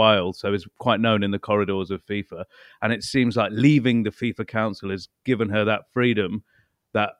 while, so is quite known in the corridors of FIFA. And it seems like leaving the FIFA Council has given her that freedom that